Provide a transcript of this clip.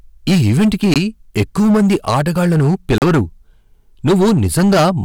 ఈ ఈవెంట్కి ఎక్కువ మంది ఆటగాళ్లను పిలవరు. నువ్వు నిజంగా